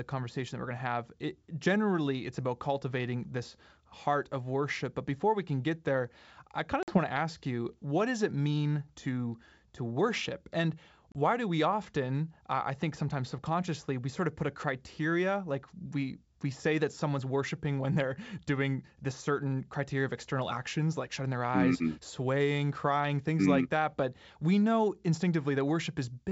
conversation that we're going to have, it, generally it's about cultivating this heart of worship. But before we can get there, I kind of want to ask you what does it mean to, to worship? And why do we often, uh, I think sometimes subconsciously, we sort of put a criteria, like we we say that someone's worshiping when they're doing this certain criteria of external actions, like shutting their eyes, mm-hmm. swaying, crying, things mm-hmm. like that. But we know instinctively that worship is bigger